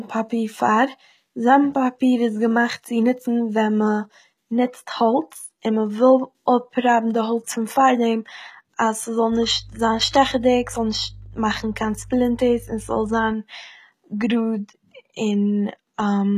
פאפיר פאר. זאמד פאפיר איז געמאכט צו נוצן ווען מ'נוצט האלץ און מ'וויל אפרייבן די האלץ פון פארדעם אז ס'זאל נישט זיין שטעכעדיג, ס'זאל נישט מאכן קיין ספלינטערס, און ס'זאל זיין גראד א- און